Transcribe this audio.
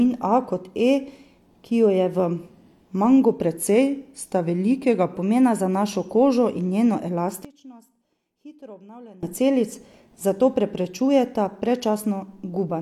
A kot E, ki ju je v mangu precej, sta velikega pomena za našo kožo in njeno elastičnost, hitro obnavljanje celic, zato preprečujeta predčasno gubanje.